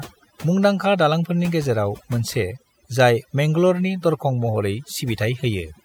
मुंदांखा दालांफोरनि गेजेराव मोनसे जाय मैंगल'रनि दरखं महरै सिबिथाइ होयो।